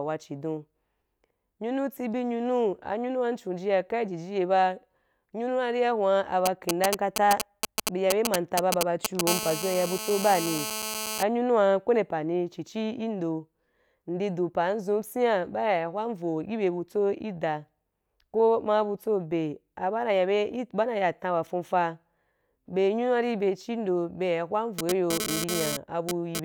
wa chi don nyunu tsibi nyunu wa wa nchujia kai i jiji aye ba nyunu wa ri aba kinda kata i ya be manta ba ba chuwom pa zum wa i ya butso baani anyunua ko i wende pa ani í chichi ki ndo ndi du pa ndzun i da ko ma butso be ba na ya i ba wa na ya tan wa fuufa be nyunua ri be chi ndo be hwan vo i yo ndi ya nya abu wa wa bu yi